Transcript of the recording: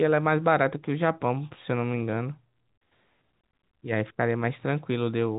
ela é mais barata que o Japão, se eu não me engano. E aí ficaria mais tranquilo de eu.